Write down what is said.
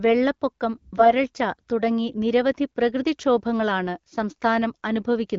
വെള്ളപ്പൊക്കം, വരൾച്ച തുടങ്ങി നിരവധി പ്രകൃതിക്ഷോഭങ്ങളാണ് സംസ്ഥാനം അനുഭവിക്കുന്നത്.